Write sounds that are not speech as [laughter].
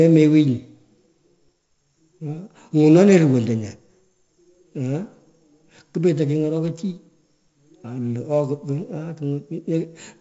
nee memenyi aam. Nywenenee ruwento nyaa uum kupetoi keng'orokoi chi ando [hesitation]